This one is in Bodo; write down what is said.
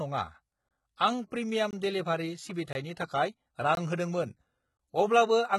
नङा! आं प्रिमियाम देलिभारि सिबिथायनि थाखाय रां होदोंमोन, अब्लाबो